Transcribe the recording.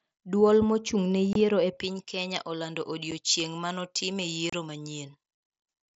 Duol mochung`ne yiero e piny Kenya olando odiochieng` manotime yiero manyien.